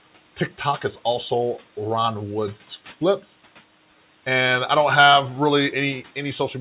TikTok is also Ron Woods Flips. And I don't have really any any social